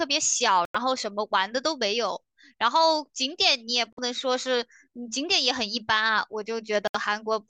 别小，然后什么玩的都没有，然后景点你也不能说是，嗯景点也很一般啊，我就觉得韩国不